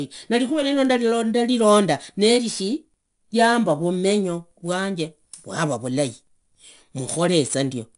yiri na rikhura rilonda navilonda nerishi riamba vumenyo vwanje vulava vulai mukhoreza ndio